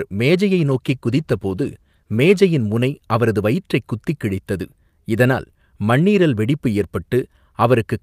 மேஜையை நோக்கிக் குதித்த போது மேஜையின் முனை அவரது வயிற்றைக் குத்திக் கிழித்தது, இதனால் மண்ணீரல் வெடிப்பு ஏற்பட்டு அவருக்குக்